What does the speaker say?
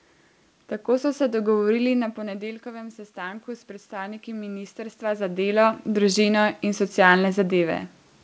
Tako so se dogovorili na ponedeljkovem sestanku s predstavniki ministrstva za delo, družino in socialne zadeve.